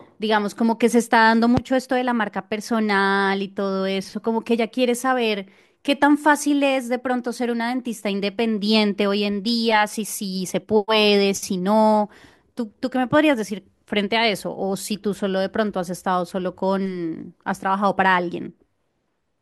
digamos, como que se está dando mucho esto de la marca personal y todo eso, como que ella quiere saber qué tan fácil es de pronto ser una dentista independiente hoy en día, si sí se puede, si no. ¿Tú, tú qué me podrías decir frente a eso? O si tú solo de pronto has estado solo con, has trabajado para alguien.